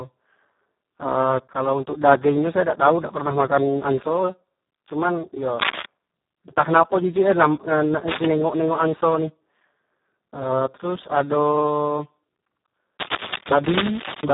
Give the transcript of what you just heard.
kalau untuk daging nyo sayo dak tau sayo dak pernah makan angso cuma iyo entah kenapo jijik nian nak nengok nengok angso terus ado babi,